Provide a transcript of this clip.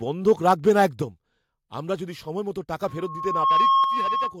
বন্ধক রাখবে না একদম। আমরা যদি সময়মতো টাকা ফেরত দিতে না পারি কী হবে তখন?